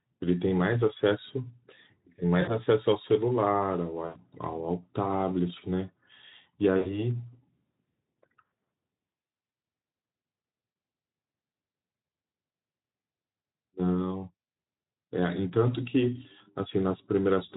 Ele tem mais acesso Tem mais acesso ao celular, ao, ao, ao tablet, né? E aí, não. É, entanto que, assim, nas primeiras